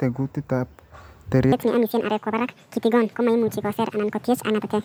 kutitab teret ne amisien areek kwo barak kitigon komaimuchi koseer ana kutiech ak ng'atatek.